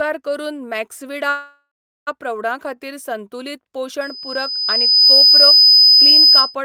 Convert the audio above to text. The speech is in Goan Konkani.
करून मैक्सविडा प्रौढां खातीर संतुलित पोशण पूरक आनी कोपरो क्लीन कापड